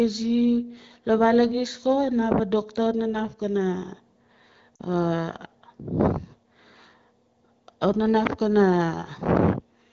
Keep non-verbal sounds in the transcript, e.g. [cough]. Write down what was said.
izi la vaal aqis ko ka naf a doctor kawit na naf kana [hesitation] kawit kana naf